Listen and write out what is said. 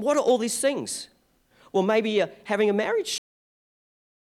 What are all these things? Well, maybe you're having a marriage